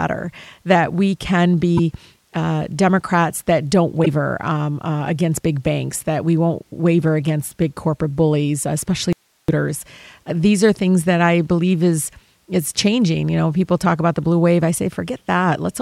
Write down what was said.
better, that we can be. Uh, Democrats that don't waver um, uh, against big banks, that we won't waver against big corporate bullies, especially polluters. These are things that I believe is it's changing. You know, people talk about the blue wave. I say, forget that. Let's